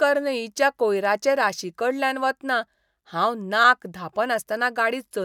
पळ्ळीकरनईच्या कोयराचे राशीकडल्यान वतना हांव नाक धांपनासतना गाडी